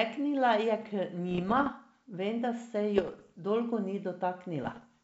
Pokleknila je k njima, vendar se ju dolgo ni dotaknila.